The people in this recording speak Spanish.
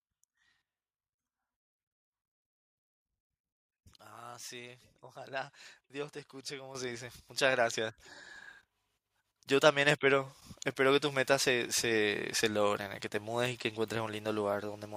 Ah, sí, ojalá Dios te escuche como se dice. Muchas gracias. Yo también espero, espero que tus metas se, se, se logren, que te mudes y que encuentres un lindo lugar donde